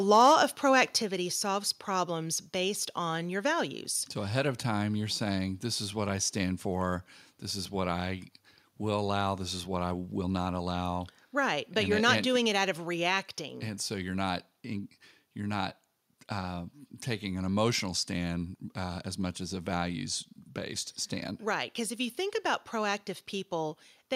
law of proactivity solves problems based on your values. So ahead of time you're saying this is what I stand for, this is what I will allow, this is what I will not allow. Right, but and you're not and, doing it out of reacting. And so you're not in, you're not uh, taking an emotional stand uh, as much as a values based stand. Right. Because if you think about proactive people, they